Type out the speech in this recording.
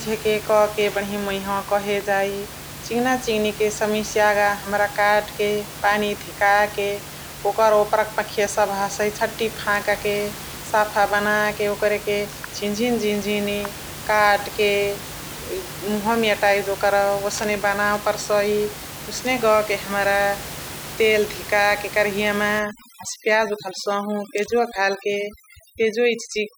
निझेके कहके बणही मुइ यहाँव कहे जाइ । चिङना चिङनिक सबहिसे यागा हमरा कटके पानी धिकाके ओकर ओपरक पखिया सबह हसइ छति फाकके साफ्फ बनाअके ओकरके झिनहिनी झिनहिनी काटके मुहावामा एताए जोकर ओसने बनावे पर्साअइ । ओसने गहके हमरा तेल धिकाके करहियमा हसे प्याजु घलसाहु । हसे प्याजुवा घालके प्याजुवा इचिहिची